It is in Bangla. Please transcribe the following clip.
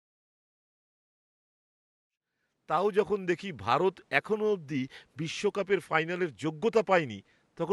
দেশে একশো চল্লিশ কোটি মানুষ, তাও যখন দেখি ভারত এখনও অবধি বিশ্বকাপ ফাইনালের যোগ্যতা পায়নি, তখন